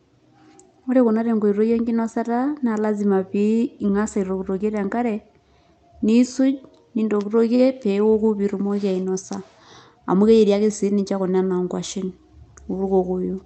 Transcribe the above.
Ore kuna tenkoito enkinosata naa lazima pee ingas aitokitokie tenkare, niisuj nintokitokie newoku pee itumoki ainosa amu keyieri ake sininye ena enaa nkuashen oo kokoyo.